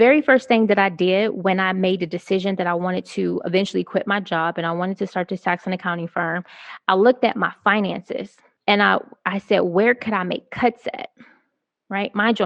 very first thing that I did when I made the decision that I wanted to eventually quit my job and I wanted to start this tax and accounting firm, I looked at my finances and I, I said, where could I make cuts at? right? Mind you,